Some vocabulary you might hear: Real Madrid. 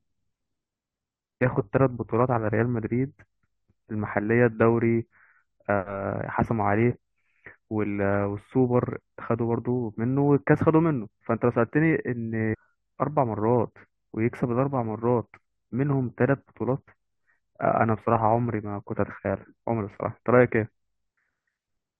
ياخد ثلاث بطولات على ريال مدريد المحلية الدوري أه حسموا عليه وال- والسوبر خدوا برضو منه والكاس خدوا منه فانت لو سألتني ان اربع مرات ويكسب الاربع مرات منهم ثلاث بطولات آه، انا بصراحة عمري ما كنت اتخيل عمري بصراحة انت رايك ايه